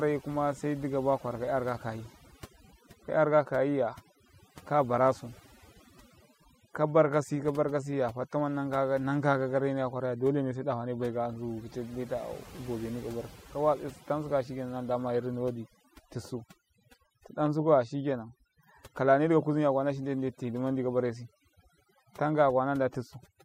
kwarai kuma sai dika bakwarau ka yarika kayi kayarika kayiyya kabarasu kabarkasi ka bar kasiyya fatta mandi nan kakau kare neka dole se ɗafane baika nzukikai kawatsesu tan sukaya na nɗa mayi rini wadi tiɗasu tidansukuya shikenan kalane diga kuzumya na nɗetu tedi mandi kabarresi tankaya kuwa na nda tuɗsu.